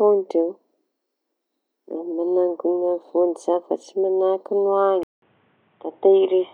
avao ndreo da mañangona voan-javatry mañahaky noa iñy. Da tehiriziñy